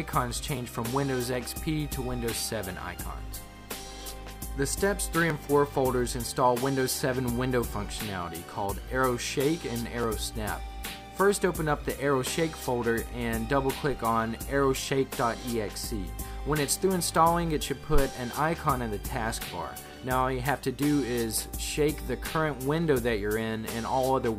icons change from Windows XP to Windows 7 icons. The steps 3 and 4 folders install Windows 7 window functionality called Aero Shake and Aero Snap. First open up the AeroShake folder and double click on aeroshake.exe. When it's through installing it should put an icon in the taskbar. Now all you have to do is shake the current window that you're in and all other